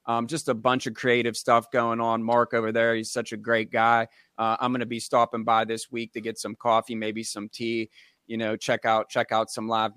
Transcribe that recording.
Um, just a bunch of creative stuff going on. Mark over there, he's such a great guy. Uh, I'm going to be stopping by this week to get some coffee, maybe some tea. You know, check out check out some live